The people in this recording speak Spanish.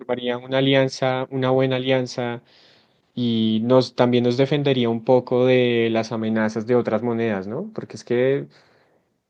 formaría una alianza, una buena alianza y nos también nos defendería un poco de las amenazas de otras monedas, ¿no? Porque es que